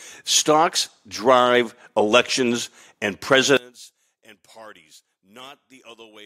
Stocks drive elections and presidents and parties, not the other way